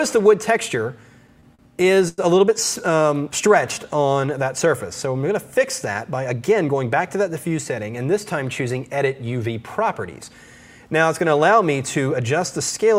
the wood texture is a little bit um, stretched on that surface. So I'm going to fix that by again going back to that diffuse setting and this time choosing edit UV properties. Now it's going to allow me to adjust the scale